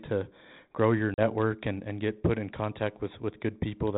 to grow your network and, and get put in contact with with good people